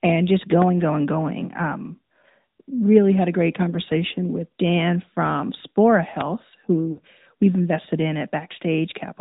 and just going, going, going. Um, really had a great conversation with Dan from Spora Health, who we've invested in at Backstage